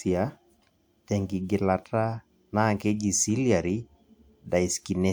tenkigilata naa keji ciliary dyskinesia